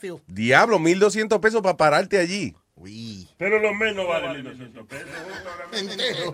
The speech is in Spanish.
outfield. Diablo, 1.200 pesos para pararte allí. Uy. Pero lo menos vale 1.200 pesos. Justo Entero.